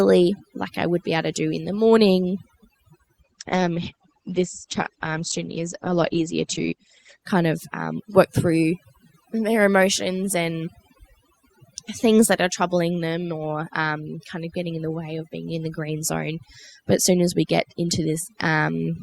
easily like I would be able to do in the morning this ch- student is a lot easier to kind of work through their emotions and things that are troubling them or um, kind of getting in the way of being in the green zone. But as soon as we get into this um,